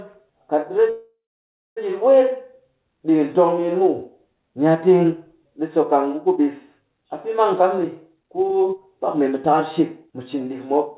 kat retyit weet ɗikin tong miin muw. Ni a ting ɗi so kang ku kbis. A pɨ mang kam ni ku pak mee mu takarshik mu cin ɗik mop.